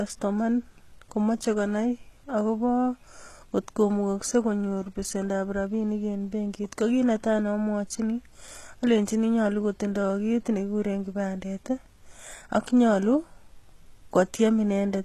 kastoma komoche konai akobo kot komukoksei konyoor besendab rabinik en benkiit, ko kit netai neomwochi alenyiini nyolu kotindoi kit nekikuurren kipandet i.Ak nyolu kotiem inendet